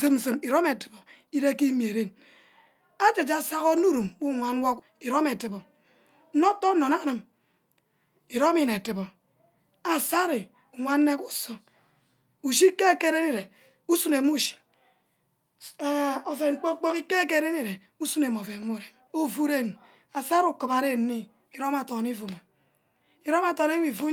zoom zoom írome edubor íre ke íme ren Ajecback sía ornurum who wan wor ke írom edubor nne utor onor nne aneme íromine edibor asari uwen nne ke usoh ushė ka kerene uren usunoma ushe enh oven kpor kpork ítte ke ren íre usunoma oven. ufuren asarí́ng ukuba ren nni íroma dorn ífuma uruma dorn who fu